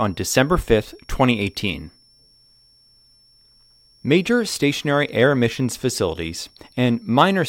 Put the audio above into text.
on December 5, 2018. Major stationary air emissions facilities and minor